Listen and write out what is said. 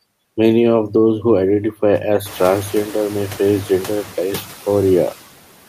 Many of those who identify as transgender may face gender dysphoria.